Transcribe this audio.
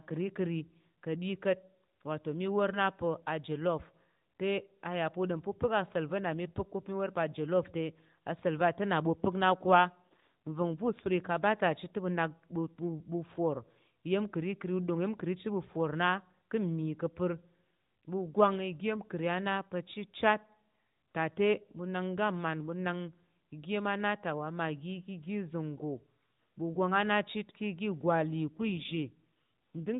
akirkir ka̱ ɗi ka̱t wato mi wor na pa̱ a jolove te ayap uda mo upak asa̱l na na mi pak ko miwa pa̱ a jolove te a sal va tina bo pak na kwa vanvo usur i ka̱ ɓa ta chit te ɓu nak ɓu ɓu ɓu fur i ya̱m kari ka̱ ri udəng i ya̱m ka̱ ri ka̱ ri chit bu furna kan mi ka̱ par ɓu gwa iga ya̱m ka̱ ri ana pa cichit ta te ɓu nak ngga man ɓu nak i ga̱m amat wa maggi ka̱ ga zanggo ɓu gwan ana chit ka̱ ga igwali, ko uzhe ndəng